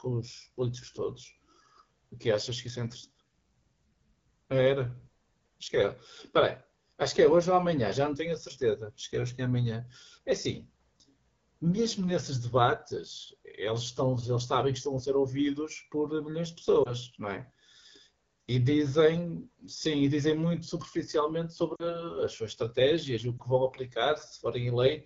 com os políticos todos. O que achas que isso é entre... Ah, Era? Acho que é. Peraí, acho que é hoje ou amanhã, já não tenho a certeza. Acho que é hoje que é amanhã. É assim, mesmo nesses debates, eles estão, eles sabem que estão a ser ouvidos por milhões de pessoas, não é? E dizem, sim, e dizem muito superficialmente sobre as suas estratégias, o que vão aplicar se forem eleitos